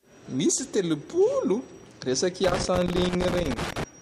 Misy telopolo! Resaky ansa an ligny regny.